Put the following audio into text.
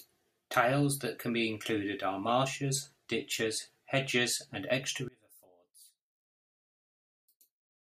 Tiles that can be included are marshes, ditches, hedges and extra river fords.